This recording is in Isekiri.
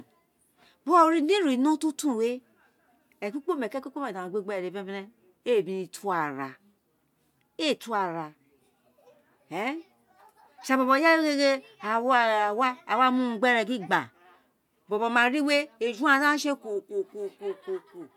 bi wó ri ino tuntun wé, ekpikpomẹ ki ekpikpome ti aghan gbé gbẹrẹ dede ferefere éè némi to uwo ara éè to wuo ara ira bobo ireye dede aghan wi ara, a heamu urun gbere gin gba, bobo marilwé éju ghan wa ka sé